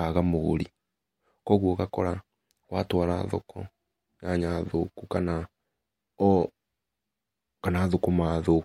cikaga mũgũri, kwoguo ũgakora watwara thoko nyanya thũku kana thũkũma thũku